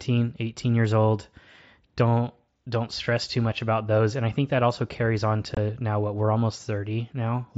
17, 18 years old. Don't don't stress too much about those. And I think that also carries on to now what we're almost 30 now.